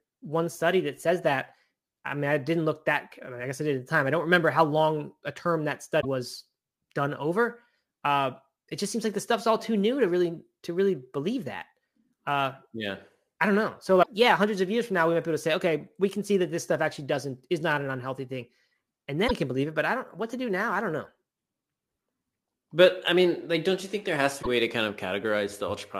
one study that says that I mean, I didn't look that. I, mean, I guess I did at the time. I don't remember how long a term that study was done over. Uh, it just seems like the stuff's all too new to really to really believe that. Uh, yeah, I don't know. So yeah, hundreds of years from now, we might be able to say, okay, we can see that this stuff actually doesn't is not an unhealthy thing, and then we can believe it. But I don't what to do now. I don't know. But I mean, like, don't you think there has to way to kind of categorize the ultra